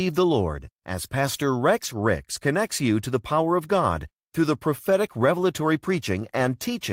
the Lord as Pastor Rex Ricks connects you to the power of God through the prophetic revelatory preaching and teaching